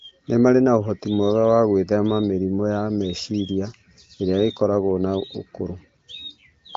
nĩ marĩ ũhoti mwega wa gwĩthema mĩrimũ ya meciria ĩrĩa ĩkoragwo na ũkũrũ.